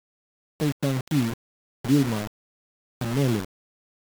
Old Chang Kee Dilmah Anello